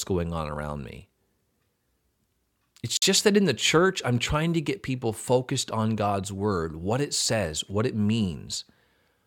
going on around me. It's just that in the church, I'm trying to get people focused on God's word, what it says, what it means.